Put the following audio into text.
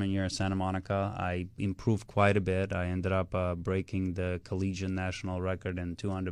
year at Santa Monica. I improved quite a bit. I ended up uh, breaking the collegiate national record in 200